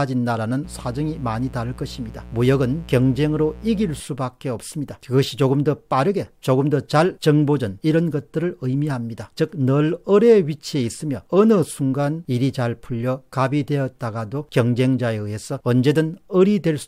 가진 나라는 사정이 많이 다를 것입니다. 무역은 경쟁으로 이길 수밖에 없습니다. 그것이 조금 더 빠르게 조금 더 잘 정보전 이런 것들을 의미합니다. 즉늘 어뢰 위치에 있으며 어느 순간 일이 잘 풀려 갑이 되었다가도 경쟁자에 의해서 언제든 어리 될